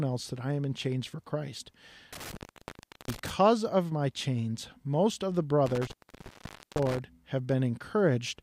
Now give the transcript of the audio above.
else that I am in chains for Christ. Because of my chains, most of the brothers have been encouraged